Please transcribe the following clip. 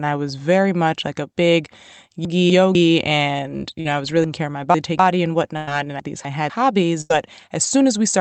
I was very much like a big yogi and, you know, I was really taking care of my body and whatnot. And I had these hobbies. But as soon as we